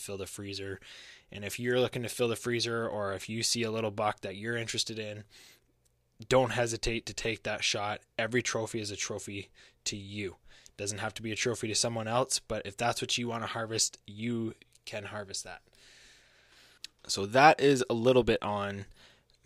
fill the freezer. And if you're looking to fill the freezer, or if you see a little buck that you're interested in, don't hesitate to take that shot. Every trophy is a trophy to you. It doesn't have to be a trophy to someone else, but if that's what you want to harvest, you can harvest that. So that is a little bit on